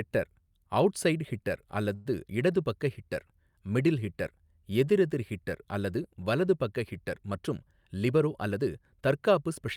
செட்டர், outside hitter அல்லது இடது பக்க ஹிட்டர், மிடில் ஹிட்டர், எதிரெதிர் ஹிட்டர் அல்லது வலது பக்க ஹிட்டர் மற்றும் லிபரோ அல்லது தற்காப்பு